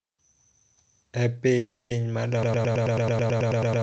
E piny ma dongo